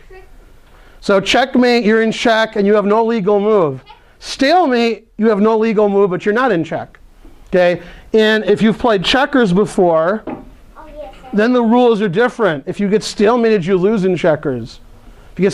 So checkmate, you're in check, and you have no legal move. Stalemate, you have no legal move, but you're not in check. Okay? And if you've played checkers before, then the rules are different. If you get stalemated, you lose in checkers. If you get